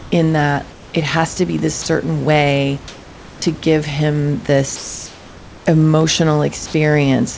in that it has to be this certain way to give him this emotional experience